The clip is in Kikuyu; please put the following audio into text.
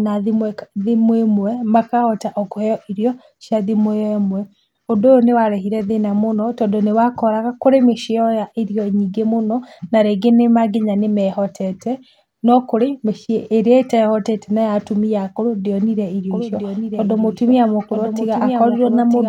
na thimũ ka thimũ ĩmwe makahota o kũheo irio cia thimũ ĩyo ĩmwe, ũndũ ũyũ nĩwarehire thĩna mũno tondũ nĩwakoraga kwĩ mĩciĩ yoya irio nyingĩ mũno, na rĩngĩ nĩma nginya nĩmehotete, no kũrĩ mĩciĩ ĩrĩa ĩtehotete na ya atumia akũrũ ndĩonire irio icio tondũ mũtumia mũkũrũ tiga akorirwo na mũndũ